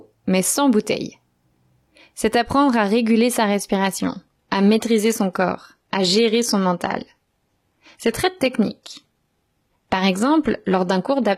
mais sans bouteille. C'est apprendre à réguler sa respiration, à maîtriser son corps, à gérer son mental. C'est très technique. Par exemple, lors d'un cours